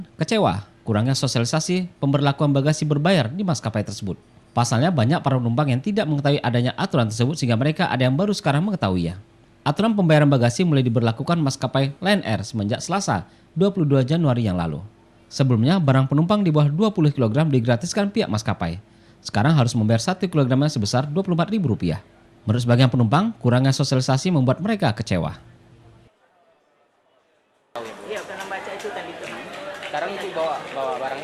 kecewa kurangnya sosialisasi pemberlakuan bagasi berbayar di maskapai tersebut. Pasalnya banyak para penumpang yang tidak mengetahui adanya aturan tersebut sehingga mereka ada yang baru sekarang mengetahuinya. Aturan pembayaran bagasi mulai diberlakukan maskapai Lion Air semenjak Selasa 22 Januari yang lalu. Sebelumnya, barang penumpang di bawah 20 kg digratiskan pihak maskapai. Sekarang harus membayar 1 kg sebesar Rp24.000. Menurut sebagian penumpang, kurangnya sosialisasi membuat mereka kecewa. Iya karena baca itu tadi tuh. Sekarang itu bawa bawa barangnya